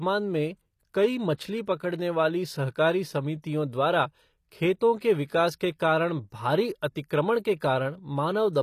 में कई मछली पकड़ने वाली सहकारी समितियों द्वारा खेतों के विकास के कारण भारी अतिक्रमण के कारण मानव